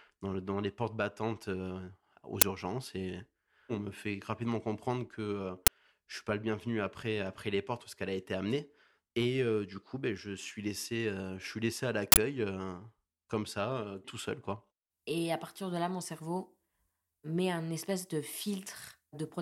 dans, les portes battantes aux urgences. Et on me fait rapidement comprendre que je suis pas le bienvenu après, les portes parce qu'elle a été amenée. Et du coup, ben, je suis laissé, je suis laissé à l'accueil comme ça, tout seul, quoi. Et à partir de là, mon cerveau met un espèce de filtre de